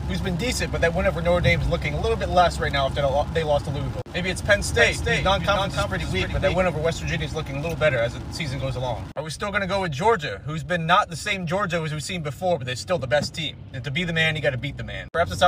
who's been decent, but that win over Notre Dame is looking a little bit less right now after they lost to Louisville? Maybe it's Penn State, whose non-conference is pretty weak, but that win over West Virginia is looking a little better as the season goes along. Are we still going to go with Georgia, who's been not the same Georgia as we've seen before, but they're still the best team? And to be the man, you got to beat the man. Perhaps it's out